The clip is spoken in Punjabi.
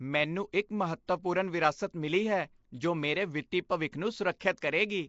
ਮੈਨੂੰ ਇੱਕ ਮਹੱਤਵਪੂਰਨ ਵਿਰਾਸਤ ਮਿਲੀ ਹੈ ਜੋ ਮੇਰੇ ਵਿੱਤੀ ਭਵਿੱਖ ਨੂੰ ਸੁਰੱਖਿਅਤ ਕਰੇਗੀ।